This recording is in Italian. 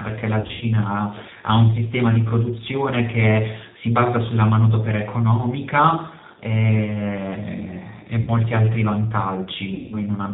perché la Cina ha, ha un sistema di produzione che si basa sulla manodopera economica e, e molti altri vantaggi. Noi non